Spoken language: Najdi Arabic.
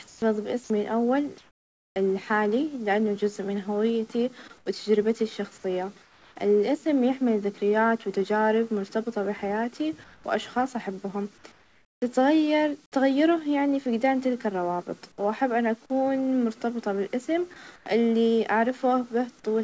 احتفظ باسمي الأول الحالي؛ لإنه جزء من هويتي، وتجربتي الشخصية، الاسم يحمل ذكريات، وتجارب مرتبطة بحياتي، وأشخاص أحبهم -تتغير- تغيره يعني فقدان تلك الروابط، وأحب أن أكون مرتبطة بالاسم اللي أعرفه به طول